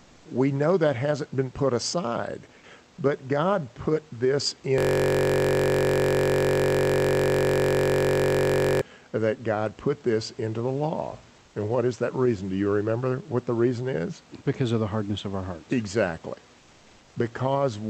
We know that hasn't been put aside. But God put this that God put this into the law. And what is that reason? Do you remember what the reason is? Because of the hardness of our hearts. Exactly. Because